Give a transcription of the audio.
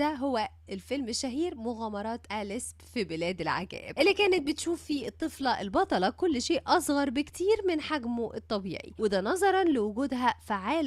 ده هو الفيلم الشهير مغامرات أليس في بلاد العجائب اللي كانت بتشوف فيه الطفلة البطلة كل شيء أصغر بكتير من حجمه الطبيعي وده نظرا لوجودها في عالم